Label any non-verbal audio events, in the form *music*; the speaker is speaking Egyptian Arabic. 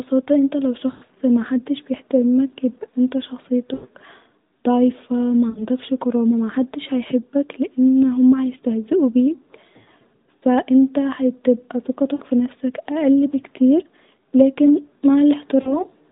بساطه انت لو شخص محدش بيحترمك-يبقي انت شخصيتك ضعيفه معندكش كرامه محدش هيحبك لان هما هيستهزأو بيك *noise* فا-انت هتقبي ثقتك في نفسك اقل بكتير لاكن مع الاحترام